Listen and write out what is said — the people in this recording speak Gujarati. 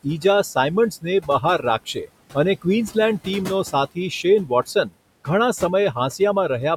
ઈજા સાયમન્ડ્સને બહાર રાખશે અને ક્વીન્સલેન્ડ્સ ટીમનો સાથી શેન વોટસન ઘણા સમય હાંસિયામાં રહ્યા